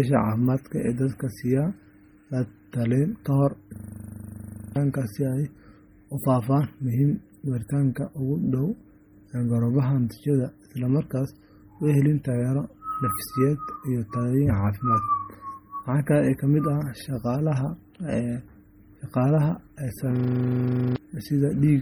caafimaadka oo dadka siiya la-talin ka hor iyo baaritaanka, si ay u fahmaan muhiimadda baaritaanka, uga diyaar garoobaan natiijada, isla markaana u helaan taageero nafsiyeed iyo talooyin caafimaad. Waxaa kale oo ka mid ah shaqaalaha qaada sida dhiigga